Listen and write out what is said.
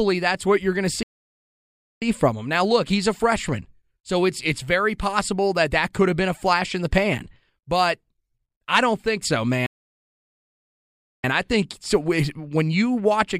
that's what you're going to see from him. Now, look, he's a freshman, so it's it's very possible that that could have been a flash in the pan, but I don't think so, man. I think so. When you watch a